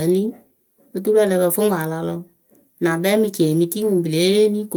eni. oturu ǝ lǝ pǝ fɨ ŋwɨ a la lɔ la ŋkpɛ emɨ ci emɨ tii ŋwɨ pɨ lée yee eni ko